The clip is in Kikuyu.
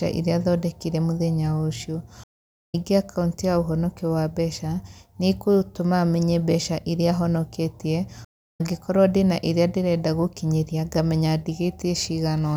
iria thondekire mũthenya ũcio, ningĩ akaunti ya ũhonokio wa mbeca nĩkũma menye mbeca iria honoketie angĩkorwo ndĩna iria ndĩrenda gũkinyĩria ngamenyaga ndigĩtie cigana